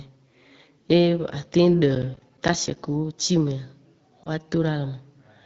ye ba teŋ ɖe tache kewo tsi mea, woa to ɖa le eme.